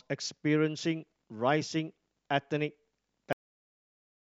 experiencing rising ethnic